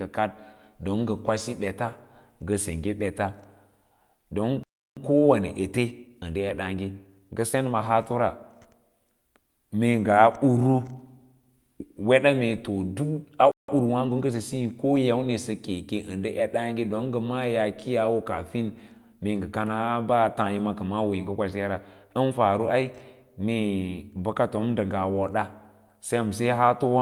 nga kwaso beta nga sengye nga sen maa haatora mee nga uru weda mec to duk a wiraago n nga sa siyo le mee ko yamri yi keê nda edaay don kuma yaa kiyaa wo karfiri mee nga kana taâ yəama koma woyi nga kwasiya ra, an faru ai mee baka tom nga woda sem